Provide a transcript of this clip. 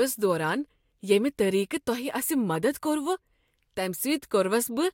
دوران یمہ طریقہٕ تۄہہ اسہ مدد كوروٕ، تمہِ سٕتۍ كوٚروس بہٕ